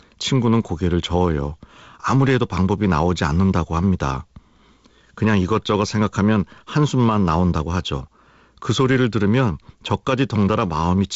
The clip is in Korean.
친구는 고개를 저어요. 아무래도 방법이 나오지 않는다고 합니다. 그냥 이것저것 생각하면 한숨만 나온다고 하죠. 그 소리를 들으면 저까지 덩달아 마음이